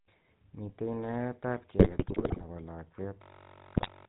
Mitei naet ab ki age tugul nebo lakwet